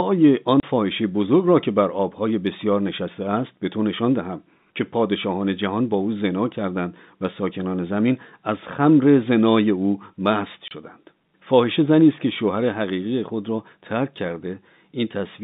غذای آن فاحشه بزرگ را که بر آبهای بسیار نشسته است به تو نشان دهم که پادشاهان جهان با او زنا کردند و ساکنان زمین از خمر زنای او مست شدند فاحشه زنی است که شوهر حقیقی خود را ترک کرده این تصویری